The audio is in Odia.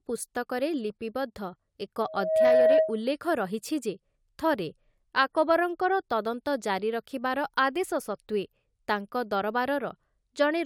ପୁସ୍ତକରେ ଲିପିବଦ୍ଧ ଏକ ଅଧ୍ୟାୟରେ ଉଲ୍ଲେଖ ରହିଛି ଯେ ଥରେ ଆକବରଙ୍କର ତଦନ୍ତ ଜାରି ରଖିବାର ଆଦେଶ ସତ୍ତ୍ୱେ ତାଙ୍କ ଦରବାରର ଜଣେ